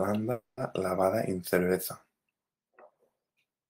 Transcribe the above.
blanda lavada en cerveza.